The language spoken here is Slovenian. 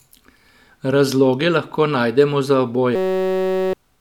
Razloge lahko najdemo za oboje.